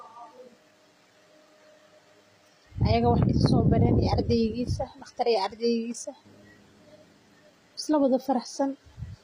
isla wada